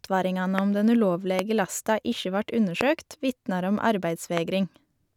åtvaringane om den ulovlege lasta ikkje vart undersøkt, vitnar om arbeidsvegring.